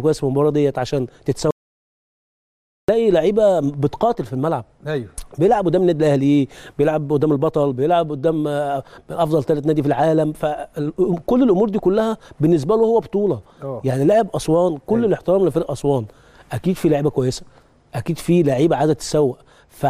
كويس في المباراه ديت عشان تتسوق هتلاقي لعيبه بتقاتل في الملعب ايوه بيلعب قدام النادي الاهلي بيلعب قدام البطل بيلعب قدام آه، افضل ثالث نادي في العالم فكل الامور دي كلها بالنسبه له هو بطوله أوه. يعني لاعب اسوان كل أيوه. الاحترام لفريق اسوان اكيد في لعيبه كويسه اكيد في لعيبه عايزه تتسوق